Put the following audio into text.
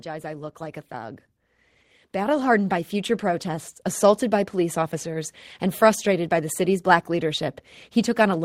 I look like a thug battle hardened by future protests, assaulted by police officers, and frustrated by the city's black leadership, he took on a